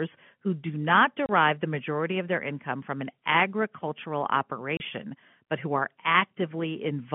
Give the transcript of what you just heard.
who do not derive the majority of their income from an agricultural operation, but who are actively